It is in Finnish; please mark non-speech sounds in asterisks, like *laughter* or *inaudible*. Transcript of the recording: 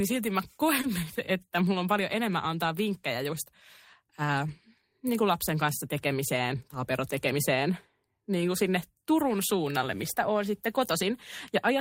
niin silti mä koen, *laughs* että mulla on paljon enemmän antaa vinkkejä just ää, niin kuin lapsen kanssa tekemiseen, taaperotekemiseen, niin kuin sinne Turun suunnalle, mistä olen sitten kotosin. Ja